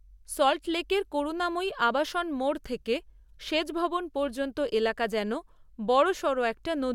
সল্টলেকের করুণাময়ী আবাসন মোড় থেকে সেচভবন পর্যন্ত এলাকা যেন বড়সড় একটা